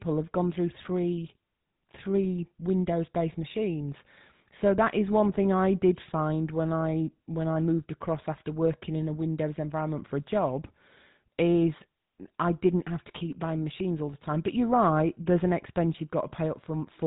have gone through three, three Windows-based machines. So that is one thing I did find when I when I moved across after working in a Windows environment for a job is I didn't have to keep buying machines all the time. But you're right, there's an expense you've got to pay up for